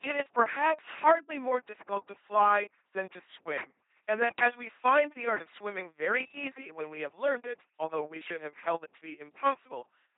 it is perhaps hardly more difficult to fly than to swim, and that as we find the art of swimming very easy when we have learned it, although we should have held it to be impossible,